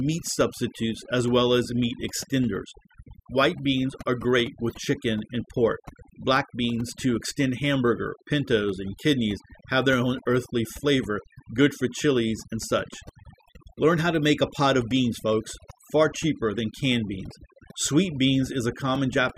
meat substitutes as well as meat extenders. White beans are great with chicken and pork. Black beans to extend hamburger, pintos, and kidneys have their own earthly flavor, good for chilies and such. Learn how to make a pot of beans, folks far cheaper than canned beans. Sweet beans is a common Japanese